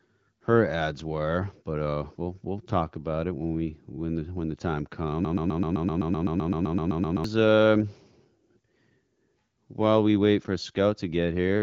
her ads were, but uh, we'll we'll talk about it when we when the when the time comes. um, while we wait for Scout to get here,